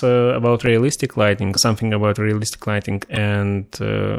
uh, about realistic lighting, something about realistic lighting, and uh,